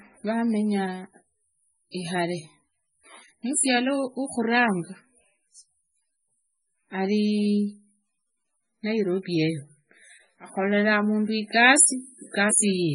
vamenya hiare. musiala wukhuranga ari nairobi yoyo. akhorera mundu igasi. igasi